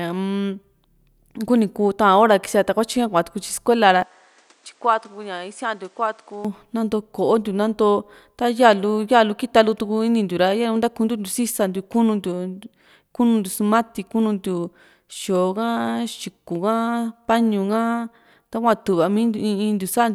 ñaa-m kuu niku taá n hora kísiaa takuatyi kuaatuku tyi scuela ra tyi kuatuku kasiantiu kuatuku nantoo tu k´o ntiu natoo tuku ta yaalu ya lu kita lu inintiu ra ntakuntuntiu si isantiu kununtiu kuntiu sumati kununtiu xo´a ka xiku´n ha pañu ka tahua tuvamintiu in in ntiu santiu